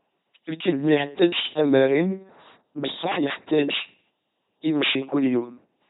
الكلب ميحتاجش تمارين بصح يحتاج يمشي كل يوم.